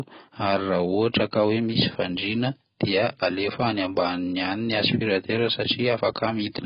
ary raha ohatra ka hoe misy fandriana dia alefa any ambaniny any ny aspiratera satria afaka midina